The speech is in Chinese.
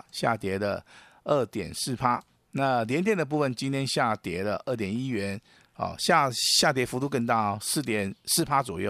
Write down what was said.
下跌的二点四趴。那联电的部分今天下跌了二点一元，哦下下跌幅度更大，哦，四点四趴左右